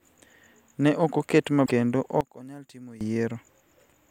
ne ok oket kendo ok onyal timo yiero